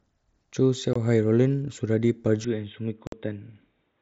Chow Sau Hai Roland Suradi Parjo and Sumiko Tan